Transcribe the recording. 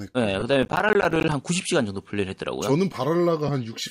했고 네, 그다음에 바랄라를 한 90시간 정도 플레이를 했더라고요. 저는 바랄라가 한 60시간